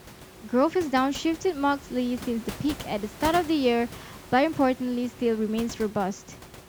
growth has downshifted markedly since the peak at the start of the year but importantly still remains robust